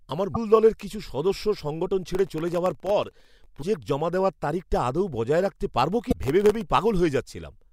আমার দলের কিছু সদস্য সংগঠন ছেড়ে চলে যাওয়ার পর প্রোজেক্ট জমা দেওয়ার তারিখটা আদৌ বজায় রাখতে পারব ভেবে ভেবেই পাগল হয়ে যাচ্ছিলাম।